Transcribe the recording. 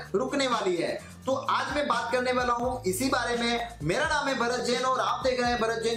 रुकने वाली है तो आज मैं बात करने वाला हूं इसी बारे में मेरा नाम है भरत जैन और आप देख रहे हैं भरत जैन